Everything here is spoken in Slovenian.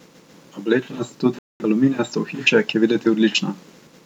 Oblečena sta tudi aluminijasto ohišje, ki je videti odlično.